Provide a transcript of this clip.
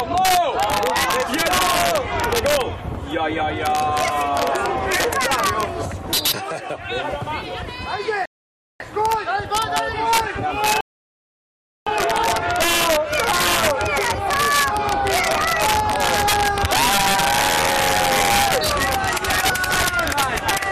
No! Jedno! Tak gol! Ja, ja, ja. Ajde, gol! Daj, gol, daj, gol! Gol, gol!